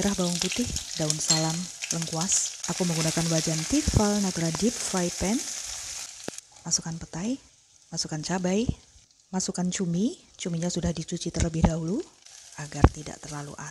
merah, bawang putih, daun salam, lengkuas. Aku menggunakan wajan Tefal Natura Deep Fry Pan. Masukkan petai, masukkan cabai, Masukkan cumi, cuminya sudah dicuci terlebih dahulu agar tidak terlalu